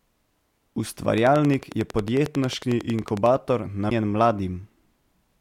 Ustvarjalnik je podjetniški inkubator, namenjen mladim.